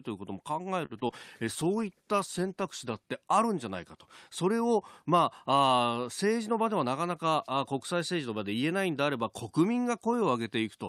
ということも考えると、えそういった選択肢だってあるんじゃないかとそれを、まあ、あ政治の場ではなかなかあ国際政治の場で言えないんであれば国民が声を上げていくと